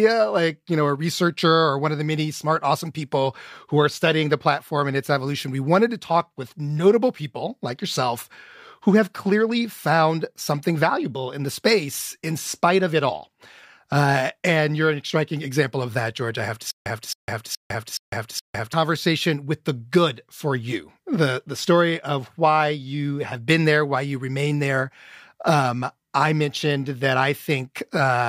media, like, you know, a researcher or one of the many smart, awesome people who are studying the platform and its evolution. We wanted to talk with notable people like yourself who have clearly found something valuable in the space in spite of it all. Uh, and you're a striking example of that, George, I have to conversation with the good for you the, the story of why you have been there, why you remain there. Um, I mentioned that I think uh,